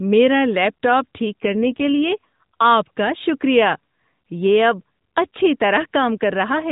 میرا laptop ٹھیک کرنے کے لیے آپ کا شکریہ۔ یہ اب اچھی طرح کام کر رہا ہے۔